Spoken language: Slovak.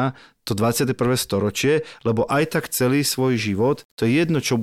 to 21. storočie, lebo aj tak celý svoj život, to je jedno, čo